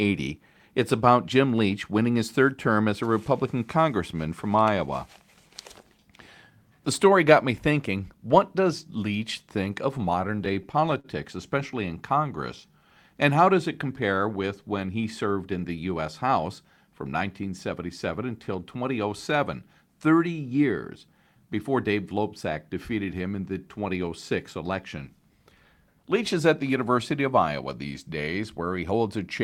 It's about Jim Leach winning his third term as a Republican congressman from Iowa. The story got me thinking what does Leach think of modern day politics, especially in Congress? And how does it compare with when he served in the U.S. House from 1977 until 2007, 30 years before Dave Loebsack defeated him in the 2006 election? Leach is at the University of Iowa these days, where he holds a